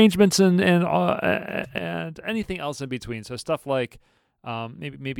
arrangements and and uh, and anything else in between. So stuff like um, maybe maybe